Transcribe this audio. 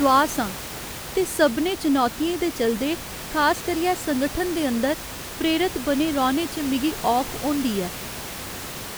दुआस आं ते सभनें चुनौतियें दे चलदे, खास करियै संगठन दे अंदर, प्रेरत बने रौह्ने च मिगी औख होंदी ऐ।